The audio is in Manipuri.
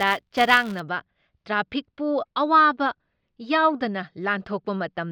ꯆꯔꯥꯡꯅꯕ ꯇ꯭ꯔꯥꯐꯤꯛꯄꯨ ꯑꯋꯥꯕ ꯌꯥꯎꯗꯅ ꯂꯥꯟꯊꯣꯛꯞ ꯃꯇꯝꯗ